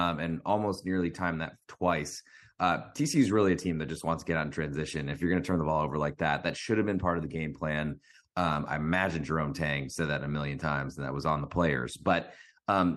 um, and almost nearly timed that twice. Uh, is really a team that just wants to get on transition. If you're going to turn the ball over like that, that should have been part of the game plan. Um, I imagine Jerome Tang said that a million times, and that was on the players. But um,